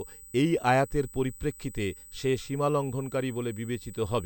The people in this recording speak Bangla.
এই আয়াতের পরিপেক্ষিতে সে সীমালঙ্ঘনকারী বলে বিবেচিত হবে